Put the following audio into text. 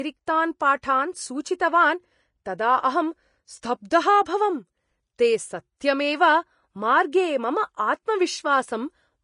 अतिरिक्तान् पाठान् सूचितवान् तदा अहं स्तब्धः अभवम्, ते सत्यमेव मार्गे मम आत्मविश्वासं